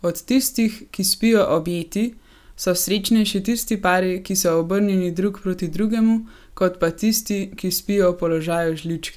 Od tistih, ki spijo objeti, so srečnejši tisti pari, ki so obrnjeni drug proti drugemu kot pa tisti, ki spijo v položaju žličke.